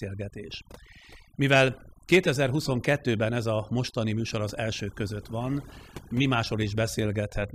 beszélgetés. Mivel 2022-ben ez a mostani műsor az első között van, mi másról is beszélgethetnénk,